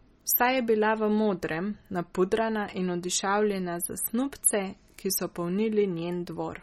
Vsa je bila v modrem, napudrana in odišavljena za snubce, ki so polnili njen dvor.